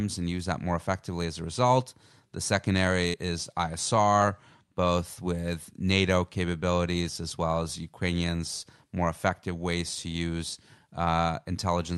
and use that more effectively as a result. The second area is ISR, both with NATO capabilities as well as Ukrainians' more effective ways to use uh, intelligence